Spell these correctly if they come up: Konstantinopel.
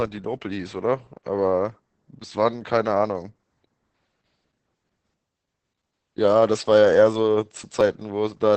Konstantinopel hieß, oder? Aber bis wann, keine Ahnung. Ja, das war ja eher so zu Zeiten, wo da